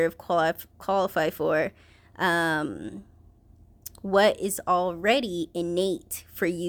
qualif- qualify for, um, what is already innate for you